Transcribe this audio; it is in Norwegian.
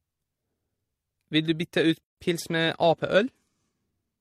- Vil du bytte ut pils med Ap-øl?